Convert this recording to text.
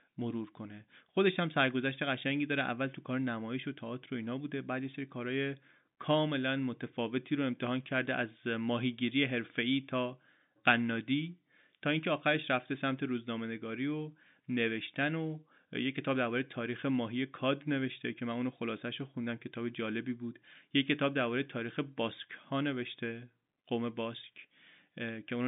مرور کنه خودش هم سرگذشت قشنگی داره اول تو کار نمایش و تئاتر و اینا بوده بعد یه سری کارهای کاملا متفاوتی رو امتحان کرده از ماهیگیری حرفه‌ای تا قنادی تا اینکه آخرش رفته سمت روزنامه‌نگاری و نوشتن و یه کتاب درباره تاریخ ماهی کاد نوشته که من اونو خلاصش رو خوندم کتاب جالبی بود یه کتاب درباره تاریخ باسک ها نوشته قوم باسک که اونو